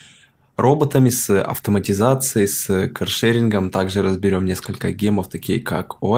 роботами, с автоматизацией, с каршерингом. Также разберем несколько гемов, такие как